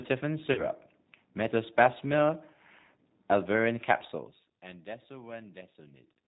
Ketotifen Syrup Meteospasmyl Alverine Capsules and Desowen Desonide